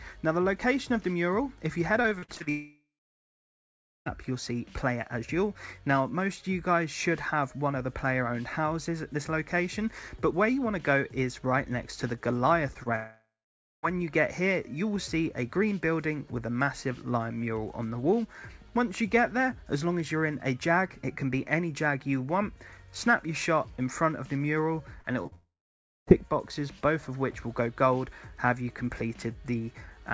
Now the location of the mural, if you head over to the map, you'll see Playa Azul. Now most of you guys should have one of the player owned houses at this location, but where you want to go is right next to the Goliath race. when you get here, you will see a green building with a massive lime mural on the wall. Once you get there, as long as you're in a jag, it can be any jag you want, snap your shot in front of the mural and it will tick boxes, both of which will go gold, have you completed the